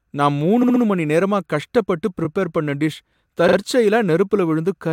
நான் மூணு மணி நேரமா கஷ்டப்பட்டு ப்ரிபேர் பண்ண டிஷ் தற்செயலா நெருப்புல விழுந்து